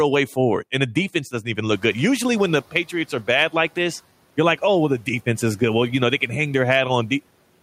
way forward. And the defense doesn't even look good. Usually, when the Patriots are bad like this, you're like, oh, well, the defense is good. Well, you know, they can hang their hat on. De-.